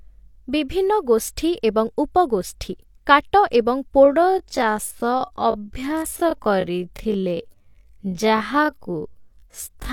ବିଭିନ୍ନ ଗୋଷ୍ଠୀ ଏବଂ ଉପଗୋଷ୍ଠୀ କାଟ-ଏବଂ-ପୋଡ଼ ଚାଷ ଅଭ୍ୟାସ କରିଥିଲେ, ଯାହାକୁ